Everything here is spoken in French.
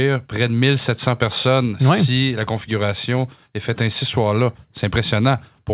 près de 1700 personnes si la configuration est faite ainsi ce soir-là. C'est impressionnant.